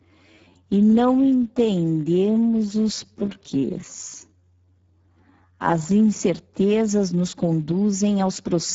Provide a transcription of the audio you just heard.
e não entendemos os porquês. As incertezas nos conduzem aos